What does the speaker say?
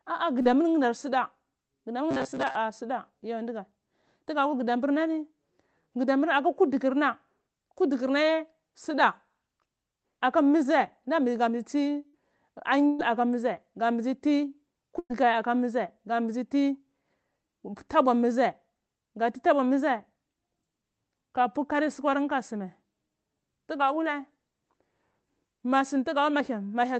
ah ah ngundamir nhe ndah ndar dza suda ngundombar suda ah suda yo nɗigheh tuga ɗa wul ngudar m bur nar ni nguɗambho aka kuɗugama kuɗa gurna yesida aka mivzhe ga mbisi anyhil aka nhigdhe ngu mbizi tr kungi ah ka mhugzzzvhe nnga mbiji nti tabwa mhizdhe ga nti tabwa mizdhe ka pu karir suhwar mheh ka soma taga wula ma suntu